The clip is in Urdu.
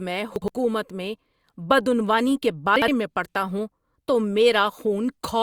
میں حکومت میں بدعنوانی کے بارے میں پڑھتا ہوں تو میرا خون کھول